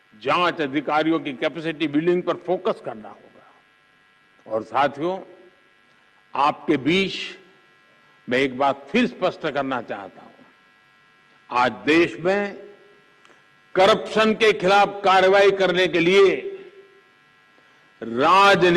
जांच अधिकारियों की कैपेसिटी बिल्डिंग पर फोकस करना होगा और साथियों आपके बीच मैं एक बात फिर स्पष्ट करना चाहता हूं आज देश में करप्शन के खिलाफ कार्रवाई करने के लिए राजनीति